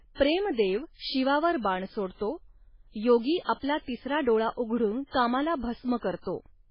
प्रेम देव शिवावर बाण सोडतो, योगी आपला तिसरा डोळा उघडून कामाला भस्म करतो.